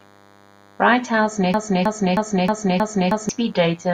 Bright House Networks high-speed data,